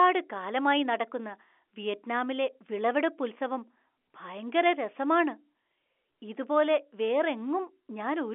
കാലമായി നടക്കുന്ന വിയറ്റ്നാമിലെ വിളവെടുപ്പുത്സവം ഭയങ്കര രസമാണ്; ഇതുപോലെ വേറെങ്ങും ഞാന്‍